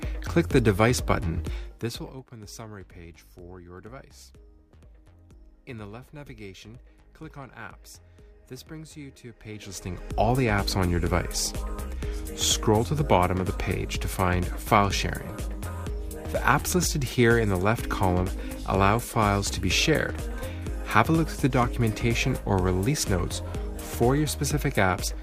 click the Device button. This will open the summary page for your device. In the left navigation, click on Apps. This brings you to a page listing all the apps on your device. Scroll to the bottom of the page to find File Sharing. The apps listed here in the left column allow files to be shared. Have a look through the documentation or release notes for your specific apps